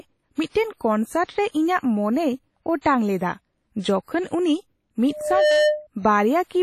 ᱢᱤᱫᱴᱟᱝ ᱠᱚᱱᱥᱟᱨᱴ ᱨᱮ ᱤᱧᱟᱹᱜ ᱢᱚᱱᱮᱭ ᱚᱴᱟᱝ ᱞᱮᱫᱟ ᱡᱚᱠᱷᱮᱡ ᱩᱱᱤ ᱢᱤᱫ ᱥᱟᱣᱛᱮ ᱒ᱭᱟ ᱠᱤ